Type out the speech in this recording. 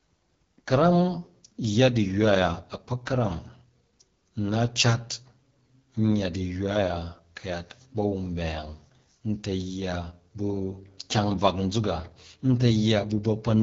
ka̱ram yya du̱yywa a̱ya a̱kpak ku̱ran n na cat n ta yya ka̱yat kyang nbvak nzuk ga, nta yya bu̱ ka̱kpa̱ndang